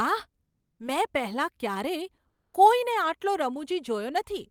વાહ! મેં પહેલાં ક્યારેય કોઈને આટલો રમૂજી જોયો નથી!